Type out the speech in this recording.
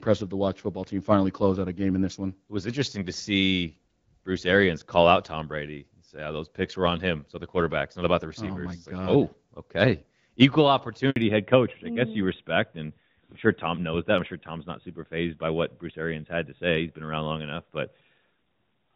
impressive to watch football team finally close out a game in this one. It was interesting to see Bruce Arians call out Tom Brady and say, those picks were on him. So the quarterbacks, not about the receivers. Oh, my it's God. Like, oh okay. Equal opportunity head coach, which I mm-hmm. guess you mm-hmm. respect. And – I'm sure Tom knows that. I'm sure Tom's not super fazed by what Bruce Arians had to say. He's been around long enough, but